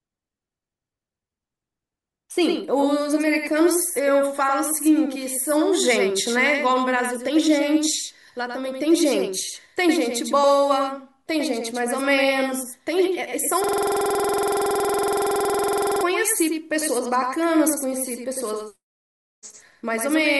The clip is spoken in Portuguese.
Sim, os americanos, eu falo o seguinte, que são gente, né? Igual no Brasil tem gente, lá também tem gente. Tem gente boa, tem gente mais ou menos, tem, é- são conheci pessoas bacanas, conheci pessoas mais ou menos,